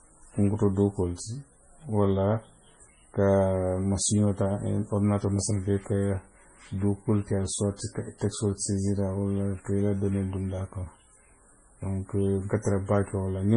kunkuto dookuo le ti, walla ka masiinoo taa, oridinatooroo masiinoo taa ka dookuolu ke suwati, ka tekisoolu seesiiri ka nna doneelu dundi a kono, donku nka tara baake wo le la. Niŋ